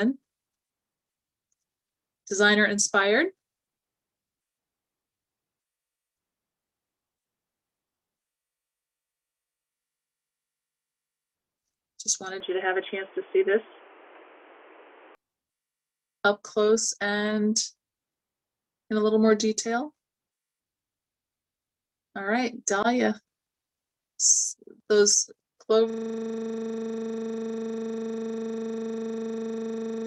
designer inspired. Just wanted you to have a chance to see this up close and in a little more detail. All right, Dahlia, those clover